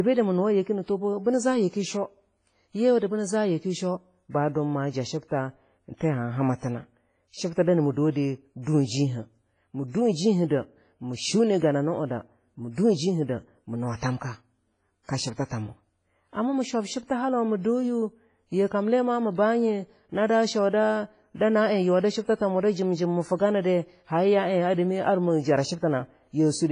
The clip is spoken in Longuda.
debidi mii muwo yake hani thunbu nii zah yake sheaw baa jum mah jah shibtha thie han hamathmah shibthi damana ma duwodi mah dung jeinghei mii dueng jeighei dea mii shunne ganamu eng da mii dueng jeinghei dea mii nuwa thamha ka shibtha tamoh amma meah shuwab shibthie hallau mii dau yuwoh yii kam lii mah mii baa nye na da shauda da na eing yuwa da shibtha thamoh dah jim jim mii figa nidi hayea ya eing a dami a mii jara shibthina yah sue